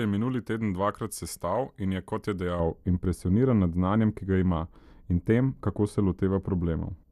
je minuli teden dvakrat sestal in je, kot je dejal, impresioniran nad znanjem, ki ga ima, in tem, kako se loteva problemov.